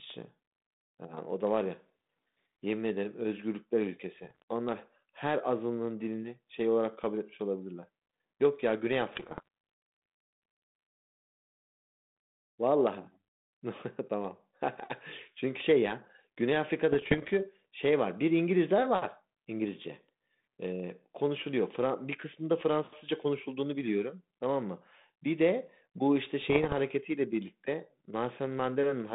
Ha, o da var ya. Yemin ederim özgürlükler ülkesi. Onlar her azınlığın dilini şey olarak kabul etmiş olabilirler. Yok ya Güney Afrika. Vallahi. Tamam. Çünkü şey ya Güney Afrika'da çünkü şey var. Bir İngilizler var. İngilizce. Ee, konuşuluyor. Fra- bir kısmında Fransızca konuşulduğunu biliyorum. Tamam mı? Bir de bu işte şeyin hareketiyle birlikte Nelson Mandela'nın